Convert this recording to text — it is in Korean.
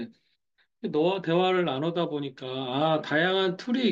너와 대화를 나누다 보니까 아, 다양한 툴이